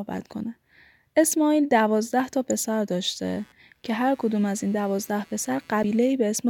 صحبت کنه. اسماعیل دوازده تا پسر داشته که هر کدوم از این دوازده پسر قبیله به اسم